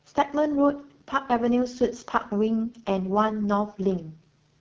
Stagmont Road Park Avenue Suites Park Wing and one North Link